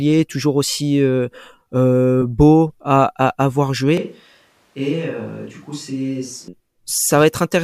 toujours aussi euh, beau à, à, à, voir et du coup c'est ça va être intéressant